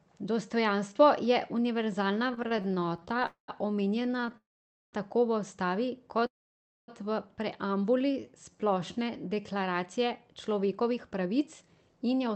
Dostojanstvo je univerzalna vrednota, omenjena tako v ustavi kot v preambuli Splošne deklaracije človekovih pravic, in je